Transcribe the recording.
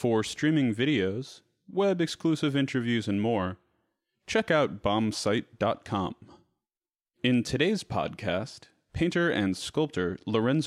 For streaming videos, web exclusive interviews, and more, check out bombsite.com. In today's podcast, painter and sculptor Lorenzo